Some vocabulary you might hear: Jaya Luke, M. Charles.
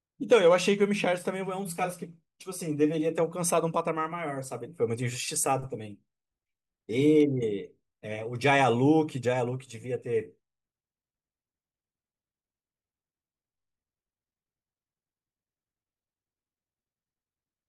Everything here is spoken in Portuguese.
Então, eu achei que o M. Charles também é um dos caras que, tipo assim, deveria ter alcançado um patamar maior, sabe? Ele foi muito injustiçado também. Ele, é, o Jaya Luke, Jaya Luke devia ter.